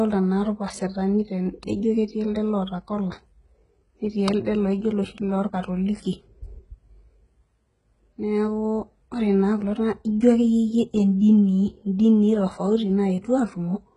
naa irpasitani tende ijio ketii elde loota kola netii ele laijio oloshi lorkatoliki neaku ore naa kulo tung'anak ijio akeyie yie endini indinii tofauti nayetuo